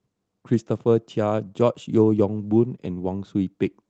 Christopher Chia George Yeo Yong Boon and Wang Sui Pick